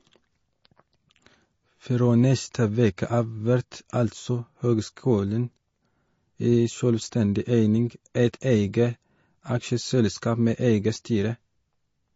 Frå neste veke av vert altså høgskulen ei sjølvstendig eining, eit eige aksjeselskap med eige styre.